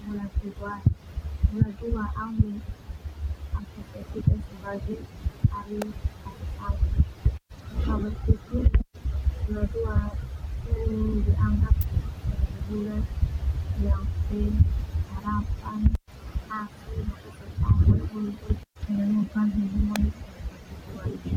Bula dua au mengasosiasikan sebagai fai kasih sayang, au berpikir bula dua bulan yang penuh harapan.